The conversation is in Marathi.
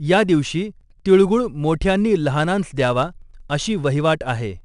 या दिवशी तीळगुळ मोठ्यांनी लहानांस द्यावा अशी वहिवाट आहे.